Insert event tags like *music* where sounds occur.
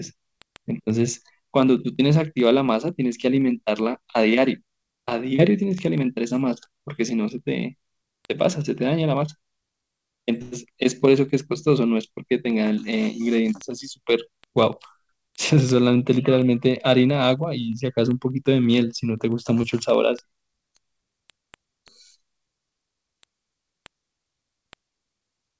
Entonces, cuando tú tienes activa la masa, tienes que alimentarla a diario. A diario tienes que alimentar esa masa, porque si no se te, te pasa, se te daña la masa. Entonces, es por eso que es costoso, no es porque tengan eh, ingredientes así súper guau. *laughs* Es solamente literalmente harina, agua y si acaso un poquito de miel, si no te gusta mucho el sabor así.